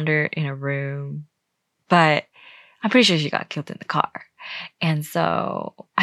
her in a room, but I'm pretty sure she got killed in the car. And so I